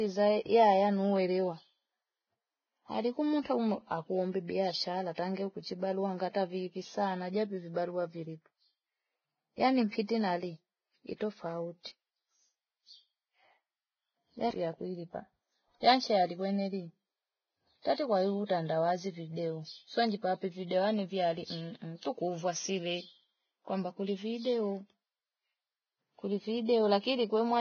izae yaya nuwelewa alikumutu akuombi biashala tangechibarua ngata vivi sana japo vibalua vilipo, yani mpiti na li ni tofauti, tuiyakuilipa yanche yani kueneli tatu kwahii utanda wazi video suwanji papi video yani viali mmm tukuva sile kwamba kuli videoo, kuli videoo lakini kwe mwanchi